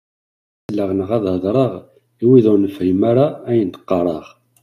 sleɣ neɣ ad heddreɣ i wid ur nfehhem ara ayen d-qqareɣ.